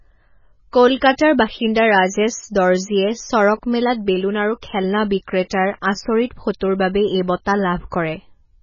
কলকাতাৰ বাসিন্দা ৰাজেশ দৰ্জীয়ে চড়কমেলাত বেলুন আৰু খেলনা বিক্ৰেতাৰ আচৰিত ফটোৰ বাবে এই বঁটা লাভ কৰে।